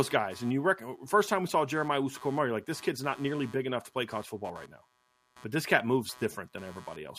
guys, and you reckon first time we saw Jeremiah Owusu-Koramoah, you're like, this kid's not nearly big enough to play college football right now. But this cat moves different than everybody else